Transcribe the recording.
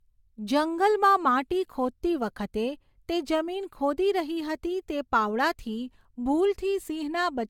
જંગલમાં માટી ખોદતી વખતે, તે જમીન ખોદી રહી હતી તે પાવડાથી ભૂલથી સિંહના